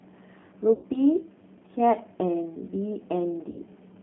Rupee Kyat and B N D